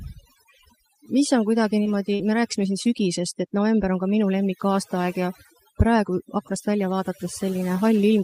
mis on kuidagi niimoodi, me rääkisime siin sügisest, et november on ka minu lemmik aastaaeg ja praegu aknast välja vaadates selline hall ilm